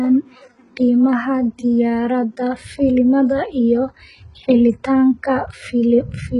qiimaha tiyaatarada filimada iyo helitaanka